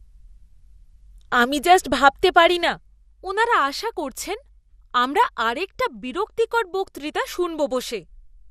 আমি জাস্ট ভাবতে পারিনা ওনারা আশা করছেন আমরা আরেকটা বিরক্তিকর বক্তৃতা শুনব বসে!